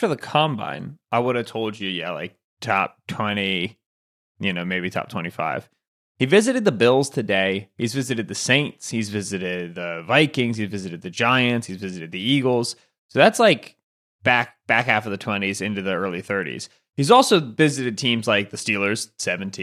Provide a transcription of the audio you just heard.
the combine, I would have told you, yeah, like top twenty, you know, maybe top twenty five. He visited the Bills today. He's visited the Saints. He's visited the Vikings. He's visited the Giants. He's visited the Eagles. So that's like back back half of the 20s into the early 30s. He's also visited teams like the Steelers, 17,